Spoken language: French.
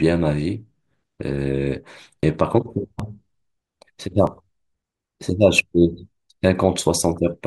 bien ma vie. Euh, et par contre, c'est ça, c'est ça, je fais 50 60 heures